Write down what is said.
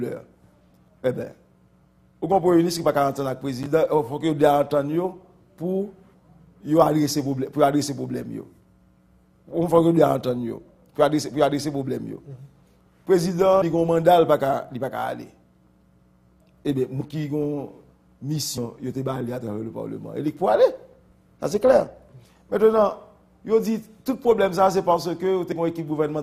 lor. E ben, ou kon pou yon list ki pa karantan ak prezident, ou fonke yon deyantan yo pou yon adresi problem yo. Ou fonke yon deyantan yo pou adresi problem yo. Ou fonke yon deyantan yo pou yon adresi problem yo. président, il eh ben, a un mandat, il pas aller. Eh bien, les qui ont une mission, ils ont à travers le Parlement. Et ils pas aller. Ça, c'est clair. Maintenant, ils dit, tout problème, c'est parce que vous avez une équipe gouvernementale